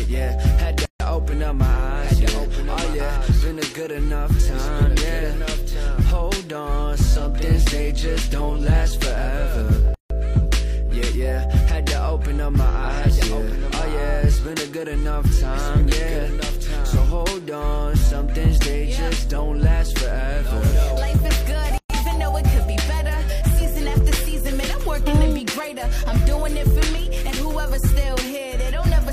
yeah. Had to open up my eyes. Yeah. Oh yeah. Been a good enough time. Yeah. Hold on. Some things they just don't last forever. Yeah, yeah. Had to open up my eyes. Yeah. Oh yeah. It's been a good enough time. Yeah. So hold on, some things they yeah. just don't last forever. Life is good, even though it could be better. Season after season, man, I'm working to be greater. I'm doing it for me and whoever's still here. They don't ever